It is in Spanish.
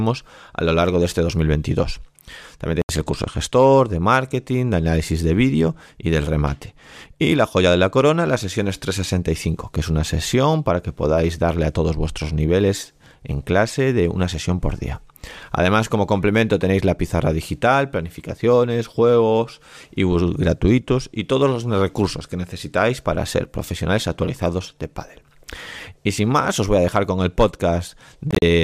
a lo largo de este 2022. También tenéis el curso de gestor, de marketing, de análisis de vídeo y del remate. Y la joya de la corona, las sesiones 365, que es una sesión para que podáis darle a todos vuestros niveles en clase de una sesión por día. Además, como complemento tenéis la pizarra digital, planificaciones, juegos, ebooks gratuitos y todos los recursos que necesitáis para ser profesionales actualizados de Paddle. Y sin más, os voy a dejar con el podcast de